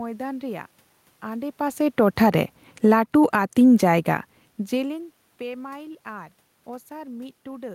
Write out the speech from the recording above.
ᱢᱚᱭᱫᱟᱱ ᱨᱮᱭᱟᱜ ᱟᱰᱮᱹᱯᱟᱥᱮ ᱴᱚᱴᱷᱟ ᱨᱮ ᱞᱟᱹᱴᱩ ᱟᱹᱛᱤᱧᱡᱟᱭᱜᱟ, ᱡᱮᱹᱞᱮᱹᱧ ᱓ᱯᱮ ᱢᱟᱭᱤᱞ ᱟᱨ ᱚᱥᱟᱨ ᱢᱤᱛ ᱴᱩᱰᱟᱹᱜ